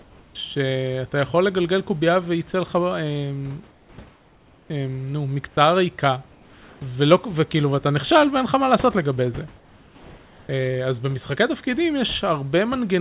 שאתה יכול לגלגל קובייה וייצא לך, נו, מקצה ריקה, ולא, וכאילו, ואתה נכשל ואין לך מה לעשות לגבי זה. אה, אז במשחקי תפקידים יש הרבה